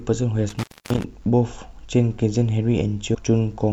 Person Who has Both Chen Kezhan Henri and Cheong Choong